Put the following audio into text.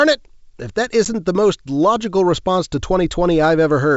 it, if that isn't the most logical response to 2020 I've ever heard.